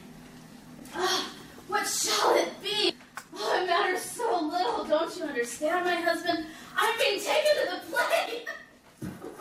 Oh, what shall it be? Oh, it matters so little. Don't you understand, my husband? I'm being taken